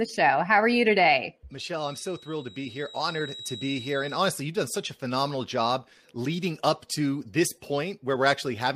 show. How are you today? Michelle, I'm so thrilled to be here, honored to be here. And honestly, you've done such a phenomenal job leading up to this point where we're actually having